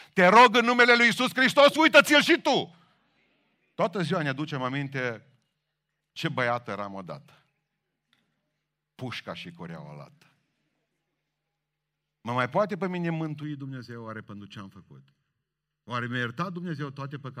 te rog în numele Lui Iisus Hristos, uită-ți-l și tu! Toată ziua ne aducem aminte ce băiat eram odată. Pușca și coreaua lată. Mă mai poate pe mine mântui Dumnezeu oare pentru ce am făcut? Oare mi-a iertat Dumnezeu toate